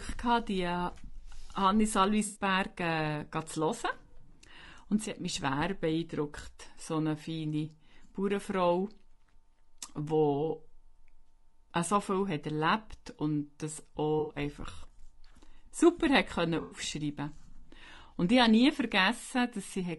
gehabt, die Hanni Salvisberg äh, zu hören. Und sie hat mich schwer beeindruckt, so eine feine Bauernfrau, die auch so viel hat erlebt und das auch einfach super hat können aufschreiben Und ich habe nie vergessen, dass sie hat